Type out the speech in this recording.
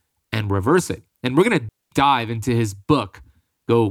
and Reverse It. And we're going to dive into his book. Go